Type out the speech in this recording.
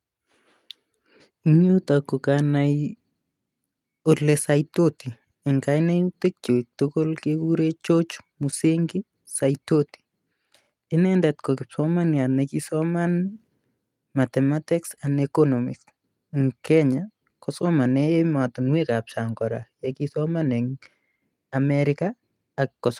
Ing' yutok kokanai olesaitoti eng' kainutik chi tugul kekure George Musengi Saitoti inendet ko kipsomaniat nekisoman mathematics and economics ing' Kenya kosomane emotinwekab sang' kora kisoman eng' America ak